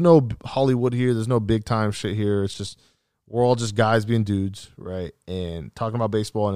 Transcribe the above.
no Hollywood here. There's no big time shit here. It's just we're all just guys being dudes, right? And talking about baseball. And